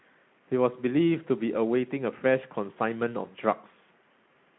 he was believed to be awaiting a fresh consignment of drugs